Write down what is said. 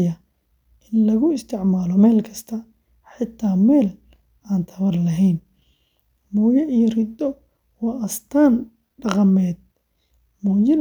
in lagu isticmaalo meel kasta, xataa meel aan tamar lahayn. Mooye iyo riddo waa astaan dhaqameed muujinaysa